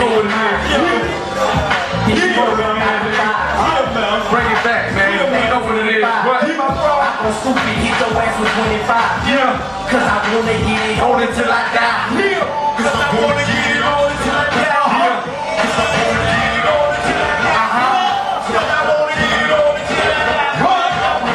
know what it is. Yeah, you know what it is. I was stupid, hit your ass with 25. Yeah. Cause I wanna get it on until I die. Yeah. Cause I'm